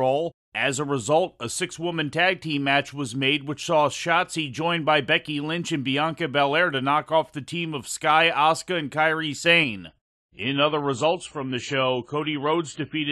Control. As a result, a six woman tag team match was made, which saw Shotzi joined by Becky Lynch and Bianca Belair to knock off the team of Sky, Asuka, and Kairi Sane. In other results from the show, Cody Rhodes defeated